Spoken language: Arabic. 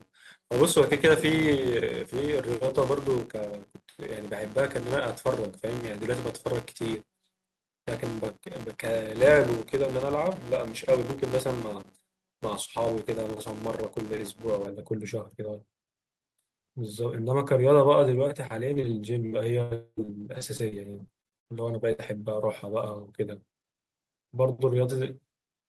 هو بص هو كده كده في في الرياضة برضو ك يعني بحبها كان انا اتفرج فاهم يعني دلوقتي بتفرج كتير لكن بك... كلعب وكده ان انا العب لا مش قوي ممكن مثلا مع مع اصحابي كده مثلا مره كل اسبوع ولا كل شهر كده بالظبط انما كرياضه بقى دلوقتي حاليا الجيم بقى هي الرياضه الاساسيه يعني اللي هو انا بقيت احب اروحها بقى وكده برضه الرياضه دي